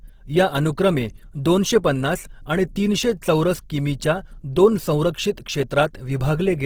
या अनुक्रमे दोनशे पन्नास आणि तीनशे चौरस किमीच्या दोन संरक्षित क्षेत्रात विभागले